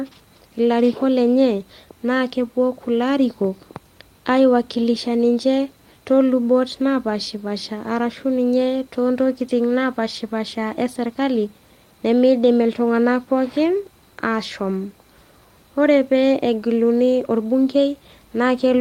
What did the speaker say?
ilarikok lenye naa kewuo kulo arikok aiwakilisha ninche too lubot naapashipaasha arashu ninye too ntokitin naapaashipaasha e serkali nemeidim iltung'ana pookin ashom. Ore pee egeluni olbungei, naa kelo